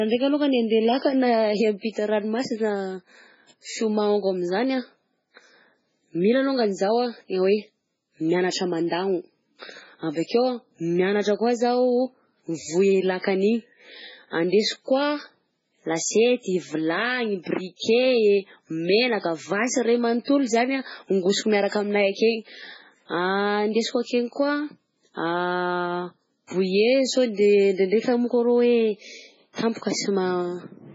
ndraika aloha ande lakagna hiampita ranomasina, fiomanako amin'izany a, mila longany zaho a hoe miagnatra mandagno, avy akeo miagnatra koa zahy mivohy lakagna iny, andesiko koa lasiety, vilany, briquet menaka, vasy ray magnontolo zany a ongosiko miaraka amin'na akegny, andesiko akegny koa bouet sao de ndrendreka mo koa rô hoe tampoka sy maha.